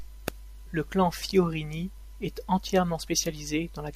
Le Clan Fiorini est entièrement spécialisé dans la